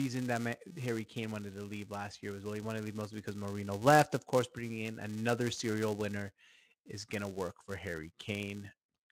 reason that my, Harry Kane wanted to leave last year was well, he wanted to leave mostly because Mourinho left. Of course, bringing in another serial winner is going to work for Harry Kane